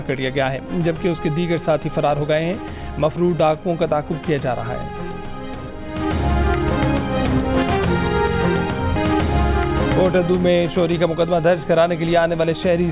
कर लिया गया है जबकि उसके दीगर साथी फरार हो गए हैं मफरू डाकुओं का ताकुब किया जा रहा है कोटदू में चोरी का मुकदमा दर्ज कराने के लिए आने वाले शहरी